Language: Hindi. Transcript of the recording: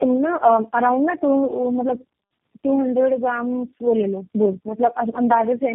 तुम ना अराउंड ना टू मतलब टू हंड्रेड ग्राम्स वो ले लो गुड़ मतलब अ- अंदाजे से